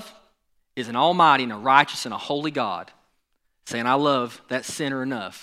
is an almighty and a righteous and a holy God saying, I love that sinner enough